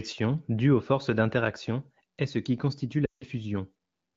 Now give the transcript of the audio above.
direction, dû aux forces d'interaction, est ce qui constitue la diffusion.